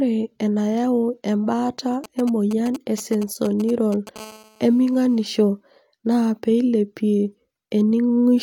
Ore enayau embaata emoyian esensorineural eminganisho na peilepie eningishoi